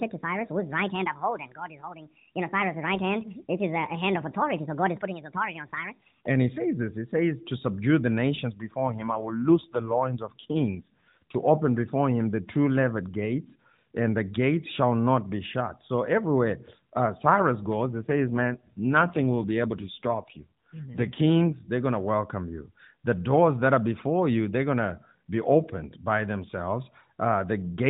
to Cyrus, whose right hand I've holden. God is holding, you know, Cyrus's right hand, mm-hmm. which is a, a hand of authority. So God is putting his authority on Cyrus. And he says this He says, To subdue the nations before him, I will loose the loins of kings, to open before him the two levered gates and the gates shall not be shut. So everywhere uh, Cyrus goes, it says, man, nothing will be able to stop you. Amen. The kings, they're going to welcome you. The doors that are before you, they're going to be opened by themselves. Uh, the gates